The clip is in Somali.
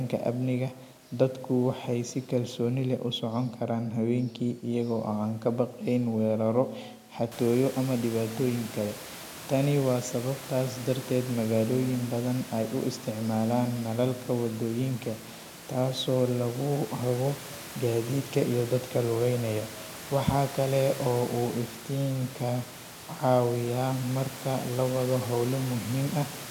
amniga dadku waxay si kalsooni leh u socon karaan habeenkii iyagoo aan ka baqayn weeraro xatooyo ama dhibaatooyin kale tani waa sababtaas darteed magaalooyin badan ay u isticmaalaan nalalka waddooyinka taasoo lagu hago gaadiidka iyo dadka lugeynaya waxaa kale oo uu iftiinka caawiyaa marka lawada howlo muhiim ah